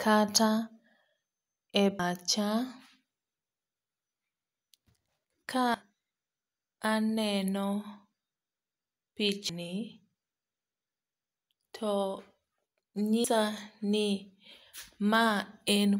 kata e pacha kaneno pihani to nyisa ni maen